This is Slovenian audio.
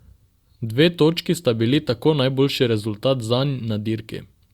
Dve točki sta bili tako najboljši rezultat zanj na dirki.